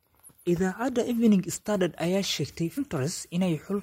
Iidacada Evening Standard, aya sheegtey Torres inay